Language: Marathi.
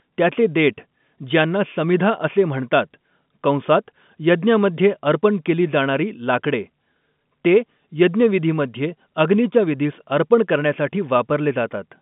त्याचे देठ, ज्यांना समीधा असे म्हणतात कंसात यज्ञामध्ये अर्पण केली जाणारी लाकडे ते यज्ञविधीमध्ये अग्नीच्या विधीस अर्पण करण्यासाठी वापरले जातात.